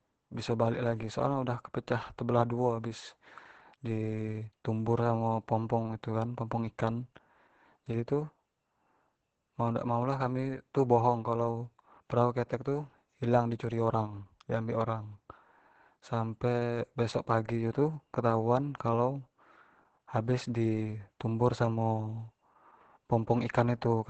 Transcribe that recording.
biso balik lagi, soal nyo udah ke pecah tebelah duo habis, di tumbur samo pompon itu kan pompon ikan jadi tu mau dak mau lah kami tu bohong kalau perahu ketek tu ilang di curi orang, di ambek orang, sampe besok pagi nyo tu ketahuan kalau habis di tumbur samo pompong ikan itu